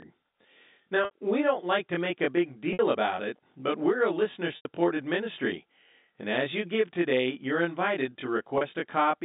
Now, we don't like to make a big deal about it, but we're a listener supported ministry. And as you give today, you're invited to request a copy